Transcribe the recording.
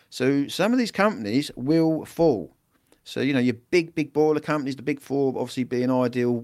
So some of these companies will fall. So, you know, your big, big boiler companies, the big four, obviously being Ideal,